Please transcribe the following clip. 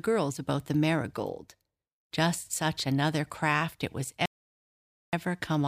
girls about the marigold. Just such another craft, it was never come